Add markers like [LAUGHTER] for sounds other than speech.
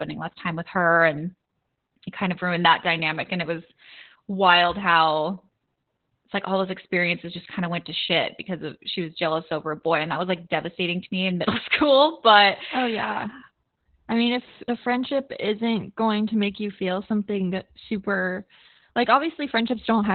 spending less time with her and it kind of ruined that dynamic. And it was wild how it's like all those experiences just kind of went to shit because of, she was jealous over a boy and that was like devastating to me in middle [LAUGHS] school but oh yeah I mean, if a friendship isn't going to make you feel something super, like obviously friendships don't have